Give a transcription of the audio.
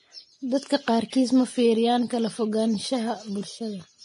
Dadka qaarkiis ma fiiriyaan kala foganshaha bulshada.